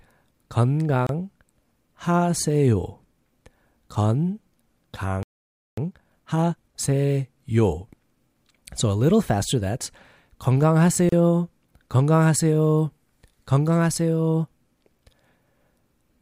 건강하세요. 건강하세요. So a little faster, that's 건강하세요. 건강하세요. 건강하세요.